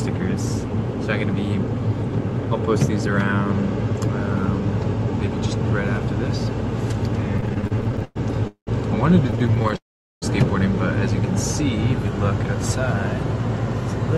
stickers. So I'm gonna be, I'll post these around, um, maybe just right after this. I wanted to do more skateboarding, but as you can see, if you look outside, it's a